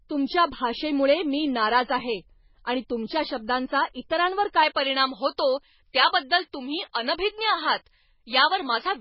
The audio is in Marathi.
तुमच्या भाषेमुळं मी नाराज आहे आणि तुमच्या शब्दांचा इतरांवर काय परिणाम होतो त्याबद्दल तुम्ही अनभिज्ञ आहात यावर माझा